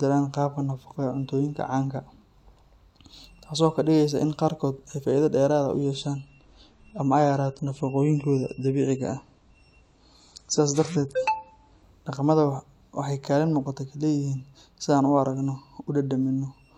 beddelaan qaabka nafaqo ee cuntooyinka canka, taas oo ka dhigaysa in qaarkood ay faa’iido dheeraad ah u yeeshaan ama ay yaraato nafaqooyinkooda dabiiciga ah. Sidaas darteed, daqamada waxay kaalin muuqata ku leeyihiin sida aan u aragno, u dhadhamino,